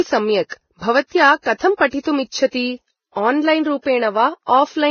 सम्यक् भवत्या कथं पठितुमिच्छति ओन्लैन् रूपेण वा ओऴ्लैन्